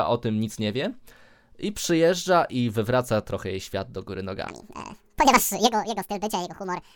o tym nic nie wie i przyjeżdża i wywraca trochę jej świat do góry nogami. E, ponieważ jego, jego styl bycia, jego humor